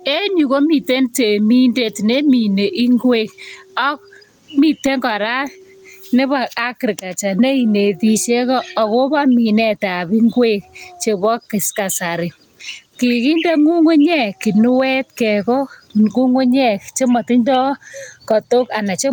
En yuh komiten temindet nemine ingwek. Miten kora nebo agriculture ,neinetishe akobo minetab ingwek chebo kasarii. Kikinde ngungunyek ginuet, kegoo ngungunyek chemotindo katook anan